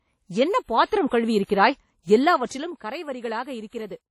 என்ன பாத்திரம் கழுவி இருக்கிறாய்.. எல்லாவற்றிலும் கறை வரிகளாக இருக்கிறது